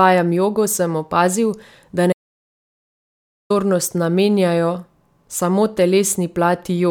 izvajam jogo, sem opazil, da pozornost namenjajo samo telesni plati